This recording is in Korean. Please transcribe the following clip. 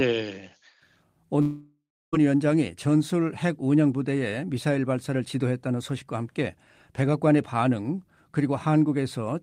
네. 위원장이 전술 핵 운영 부대에 미사일 발사를 지도했다는 소식과 함께 백악관의 반응 그리고 한국에서